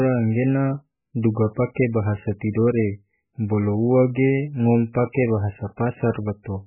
anggena duga pake bahasa tidore bolo ua ge ngom pake bahasa pasar bato.